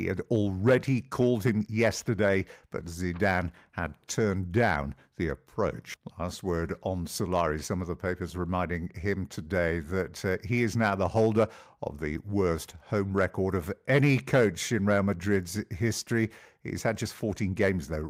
had already called him yesterday, but Zidane had turned down the approach. Last word on Solari. Some of the papers reminding him today that uh, he is now the holder of the worst home record of any coach in Real Madrid's history. He's had just 14 games, though,